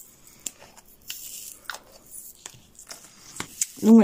Donc